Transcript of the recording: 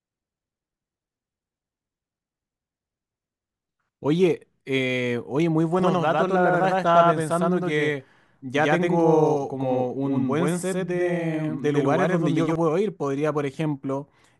Oye, eh, oye, muy buenos datos, la verdad. Estaba pensando que ya tengo como un buen set de, de lugares donde yo puedo ir. Podría, por ejemplo,